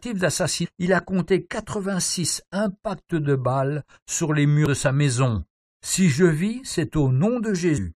d'assassinat, il a compté 86 impacts de balles sur les murs de sa maison. Si je vis, c'est au nom de Jésus.